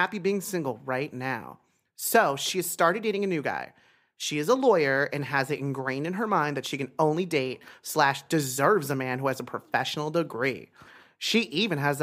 being single right now. So she has started dating a new guy. She is a lawyer and has it ingrained in her mind that she can only date slash deserves a man who has a professional degree. She even has